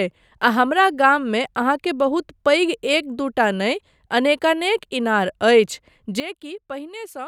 आ हमरा गाममे अहाँके बहुत पैघ एक दूटा नहि अनेकानेक इनार अछि, जेकि पहिनेसँ